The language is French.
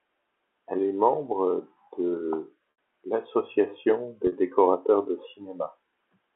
Elle est membre de l'Association des Décorateurs de Cinéma.